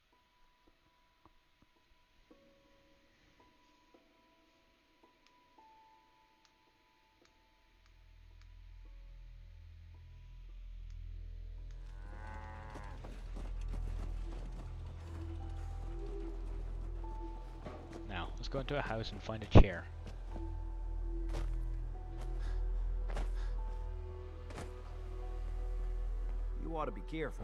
go into a house and find a chair. You ought to be careful.